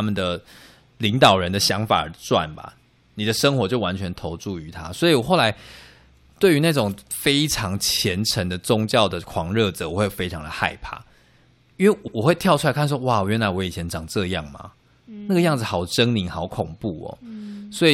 们的领导人的想法转吧，你的生活就完全投注于他。所以我后来对于那种非常虔诚的宗教的狂热者，我会非常的害怕。因为我会跳出来看，说哇，原来我以前长这样嘛，那个样子好狰狞，好恐怖哦。所以